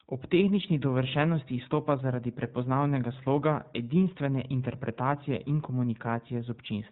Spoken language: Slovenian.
Ob tehnični dovršenosti izstopa zaradi prepoznavnega sloga, edinstvene interpretacije in komunikacije z občinstvom.